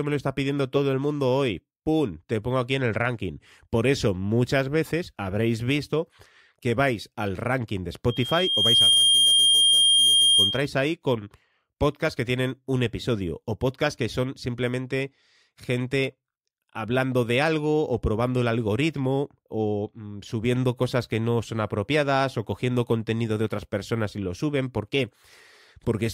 me lo está pidiendo todo el mundo hoy. ¡pum!, te pongo aquí en el ranking. Por eso muchas veces habréis visto que vais al ranking de Spotify o vais al ranking de Apple Podcast y os encontráis ahí con podcasts que tienen un episodio o podcasts que son simplemente gente hablando de algo o probando el algoritmo o mm, subiendo cosas que no son apropiadas o cogiendo contenido de otras personas y lo suben. ¿Por qué? Porque esto